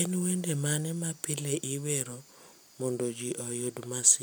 En wende mane ma pile iwero mondo ji oyud masira